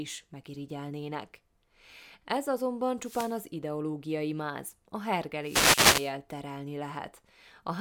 is megirigyelnének. Ez azonban csupán az ideológiai máz, a hergelés, melyel terelni lehet. A